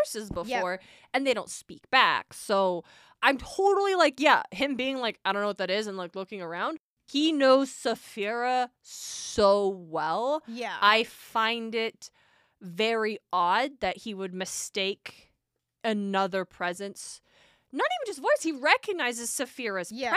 horses before, yep. and they don't speak back. So I'm totally like, yeah, him being like, I don't know what that is, and like looking around. He knows Saphira so well. Yeah, I find it very odd that he would mistake another presence. Not even just voice. He recognizes Saphira's yeah.